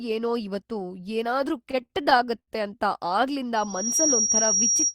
ಏನೋ ಇವತ್ತು ಏನಾದ್ರೂ ಕೆಟ್ಟದಾಗತ್ತೆ ಅಂತ ಆಗ್ಲಿಂದ ಮನ್ಸಲ್ಲೊಂಥರ